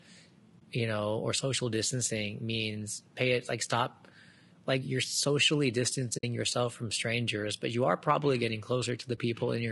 you know, or social distancing means pay it like stop like you're socially distancing yourself from strangers, but you are probably getting closer to the people in your